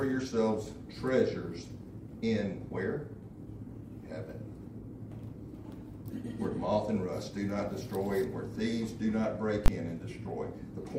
yourselves treasures in where? Heaven. Where moth and rust do not destroy, and where thieves do not break in and destroy. The point